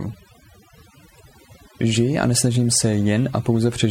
Žiji a nesnažím se jen a pouze přežívat.